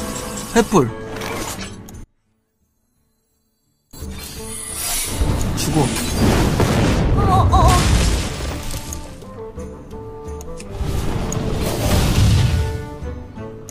횃불 주고